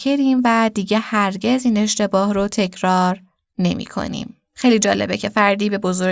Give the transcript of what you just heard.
و دیگه هرگز این اشتباه رو تکرار نمی کنیم. خیلی جالبه که فردی به بزرگی